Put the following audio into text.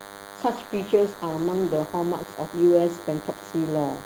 such features are among the hallmarks of U S bankruptcy law